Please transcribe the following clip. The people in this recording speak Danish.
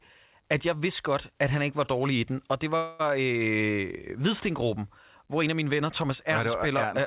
at jeg vidste godt, at han ikke var dårlig i den. Og det var øh, Hvidstengruppen, hvor en af mine venner, Thomas Ernst, ja, spiller. Ernst,